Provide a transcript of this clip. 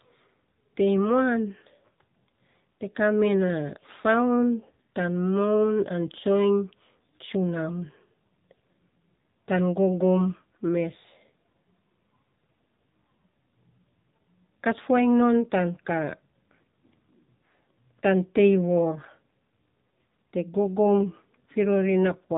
Tei muan, te kaa mena foun tan moun an tsoiny tsunaun tan gogom mes. Kat fuainy non tan ka, tan tei voor te gogom rori na